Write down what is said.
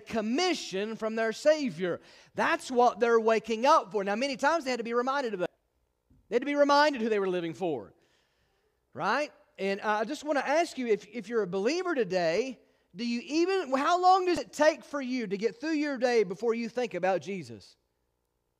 commission from their Savior. That's what they're waking up for. Now, many times they had to be reminded of They had to be reminded who they were living for, right? And I just want to ask you if, if you're a believer today, do you even, how long take for you to get through your day before you think about Jesus?